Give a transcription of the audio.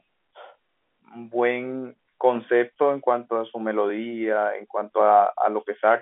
un buen concepto en cuanto a su melodía, en cuanto a, a lo que sacan,